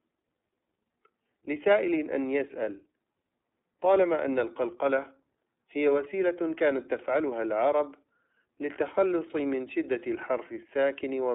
لسائل ان يسال طالما أن القلقلة هي وسيلة كانت تفعلها العرب للتخلص من شدة الحرف الساكن